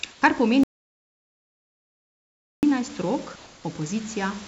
Kar pomeni, trinajst rok, opozicija